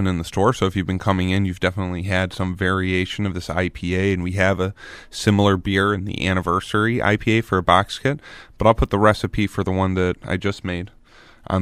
in the store. So if you've been coming in, you've definitely had some variation of this IPA, and we have a similar beer in the anniversary IPA for a box kit. But I'll put the recipe for the one that I just made on